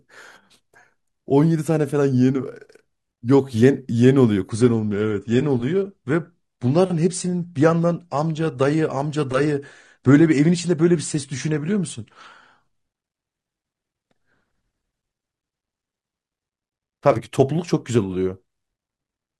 17 tane falan yeğeni yok yeğen, yeğen oluyor kuzen olmuyor evet yeğen oluyor ve bunların hepsinin bir yandan amca dayı amca dayı böyle bir evin içinde böyle bir ses düşünebiliyor musun? Tabii ki topluluk çok güzel oluyor.